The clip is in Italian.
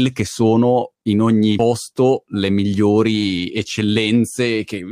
che sono in ogni posto le migliori eccellenze che vi